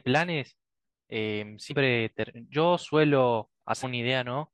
planes em, siempre... ter- Yo suelo hacerme una idea, ¿no?